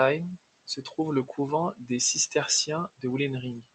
se trouve le couvent des Cisterciens de Wilhering.